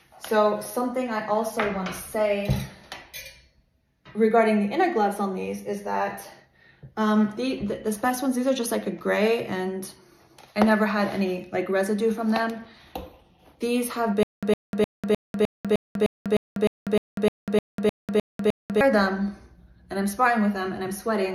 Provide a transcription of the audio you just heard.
So something I also want to say regarding the inner gloves on these is that um, the, the, the best ones, these are just like a gray and I never had any like residue from them. These have been wear them and I'm sparring with them and I'm sweating,